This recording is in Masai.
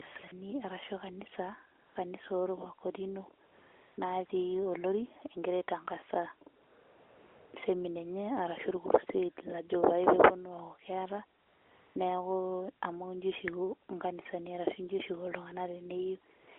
inkanisani arashu kanisa, kanisa orwakorino natii olori engira aitangasa seminar enye arashu orkurused lajo pae peponu aaku keeta neeku amu inji oshi iko inkanisani arashu inji oshi iko iltung'anak teneyieu